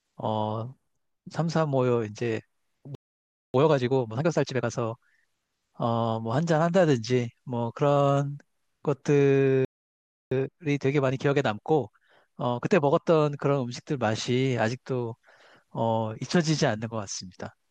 어, 삼사 모여 이제 모여가지고 뭐 삼겹살 집에 가서 어, 뭐 한잔 한다든지 뭐 그런 것들이 되게 많이 기억에 남고 어, 그때 먹었던 그런 음식들 맛이 아직도 어, 잊혀지지 않는 것 같습니다.